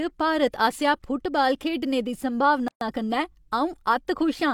भारत आसेआ फुटबाल खेढने दी संभावना कन्नै अऊं अत्त खुश आं